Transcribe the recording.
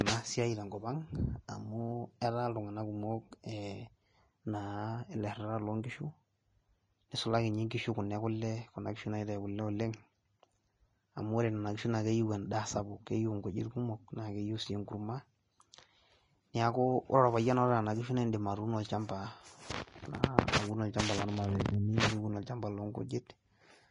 enasiai tenkopang' amuu etaa iltung'ana kumok eeh naa ilairritak loonkishu neisulaki ninye nkishu kuna ekole, kuna kishu naitai kole oleng' amu kore nena kishu naakeyou endaa sapuk. Keyou inkujit kumok naakeyou sii enkurma, neakuu ore olpayian oata nena kishu naindim atuuno olchamba naa aun olchamba lolmaweweni niun olchamba loonkujit.